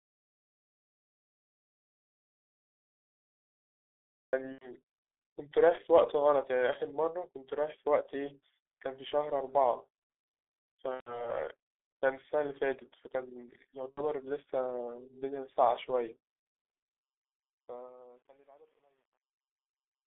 يعني كنت رايح في وقت غلط يعني آخر مرة كنت رايح في وقت إيه كان في شهر أربعة ف كان السنة اللي فاتت فكان يعتبر لسه الدنيا ساقعة شوية فكان العدد قليل أصلا